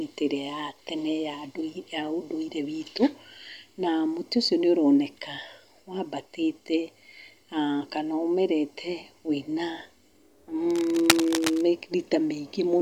mĩtĩ ĩrĩa ya tene ya ũndũire witũ. Na mũtĩ ũcio nĩ ũroneka waambatĩte na kana ũmerete wĩna mita mĩingĩ